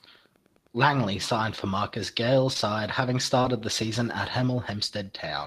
Langley signed for Marcus Gayle's side having started the season at Hemel Hempstead Town.